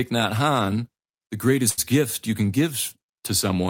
Nhat Hanh the greatest gift you can give to someone